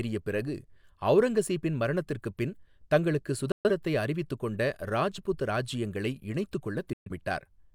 ஏறியப் பிறகு, அவுரங்கசீபின் மரணத்திற்குப் பின் தங்களுக்கு சுதந்திரத்தை அறிவித்துக் கொண்ட ராஜ்புத் ராஜ்யங்களை இணைத்துக்கொள்ளத் திட்டமிட்டார்.